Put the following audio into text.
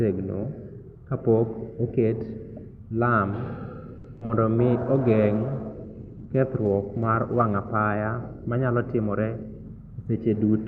motegno kapok oket lam mondo omi ogeng' kethruok mar wang' apaya manyalo timore seche duto